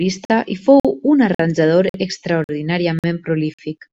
revista i fou un arranjador extraordinàriament prolífic.